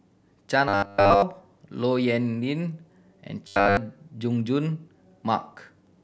Chan Ah Kow Low Yen Ling and Chay Jung Jun Mark